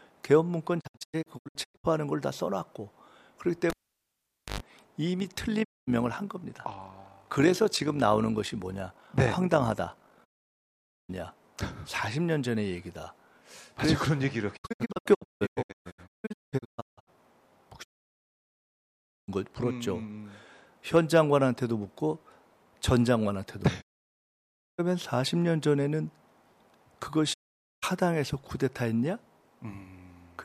개헌 문건 자체에 그거를 체포하는 걸 다 써놨고 그렇기 때문에 이미 틀린 변명을 한 겁니다. 아. 그래서 지금 나오는 것이 뭐냐? 네. 황당하다. 하겠냐? 40년 전의 얘기다. 아주 그런 얘기 이렇게 그 얘기밖에 없어요. 예. 그래서 제가 뭐 거 물었죠. 음, 음, 음. 현 장관한테도 묻고 전 장관한테도 그러면 40년 전에는 그것이 타당해서 쿠데타했냐? 음.